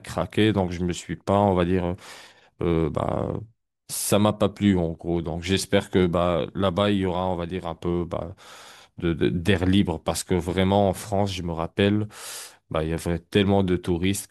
craquer, donc je me suis pas, on va dire, euh, euh, bah, ça m'a pas plu en gros. Donc j'espère que bah, là-bas, il y aura, on va dire, un peu bah, de, de- d'air libre, parce que vraiment en France, je me rappelle, bah, il y avait tellement de touristes